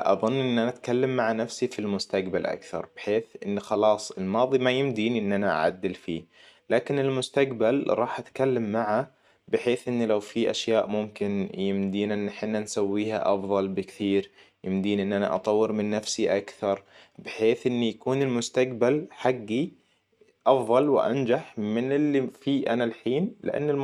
أظن إن أنا أتكلم مع نفسي في المستقبل أكثر بحيث إن خلاص الماضي ما يمديني إن أنا أعدل فيه لكن المستقبل راح أتكلم معه بحيث إني لو في اشياء ممكن يمدينا إن حنا نسويها أفضل بكثير يمديني إن أنا أطور من نفسي أكثر بحيث إني يكون المستقبل حقي أفضل وأنجح من اللي في أنا الحين لأن